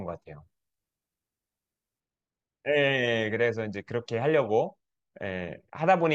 것 같아요. 예, 예, 예. 그래서 이제 그렇게 하려고, 예, 하다